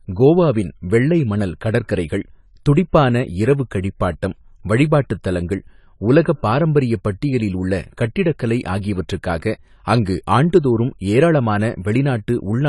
கோவாவின் வெள்ளை மணல் கடற்கரைகள், துடிப்பான இரவுக் கழிப்பாட்டம், வழிபாட்டுத் தலங்கள், உலகப் பாரம்பரியப் பட்டியலில் உள்ள கட்டிடக்கலை ஆகியவற்றுக்காக அங்கு ஆண்டுதோறும் ஏராளமான வெளிநாட்டு,